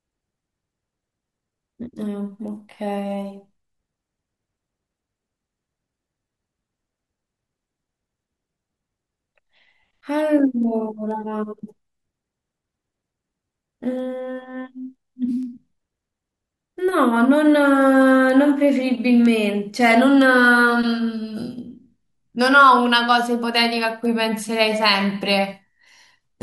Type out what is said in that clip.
Mm, ok. Allora, mm, No, non, eh, non preferibilmente, cioè non, ehm, non ho una cosa ipotetica a cui penserei sempre,